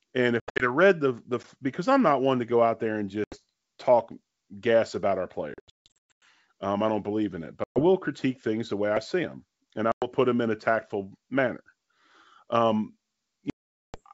And if they'd have read the the because I'm not one to go out there and just talk gas about our players. Um, I don't believe in it, but will critique things the way I see them, and I put them in a tactful manner. Um, you